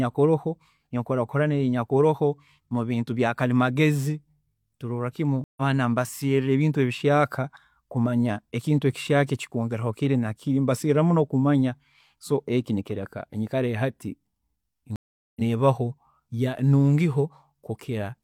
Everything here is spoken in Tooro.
enyakuroho, enkuraakurana enyakuroho mubintu bya karimagezi niturola kimu abaana niba seerra ebintu ebishyaaka kumanaya ekintu ekishyaaka ekikwiihaho kiri nakiri nibaseerra muno kumanya so eki nikyeereka ngu enyikara eyahati nebaho nungi ho kukira